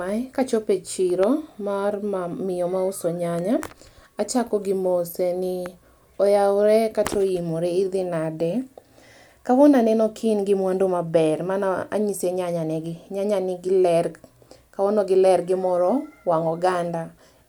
ka achopo e chiro mar miyo mauso nyanya. Achako gi mose ni oyaore kata oimore, idhi nade. Kawuono aneno ki ingi mwandu maber, mano anyise nyanya negi, nyanya nigi ler, kawuono giler gimoro wang oganda.